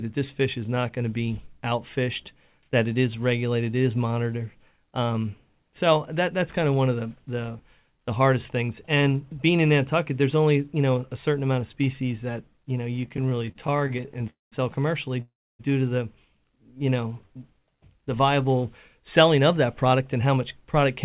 that this fish is not going to be outfished, that it is regulated, it is monitored. Um, so that that's kind of one of the, the the hardest things. And being in Nantucket, there's only you know a certain amount of species that you know you can really target and sell commercially due to the you know the viable selling of that product and how much product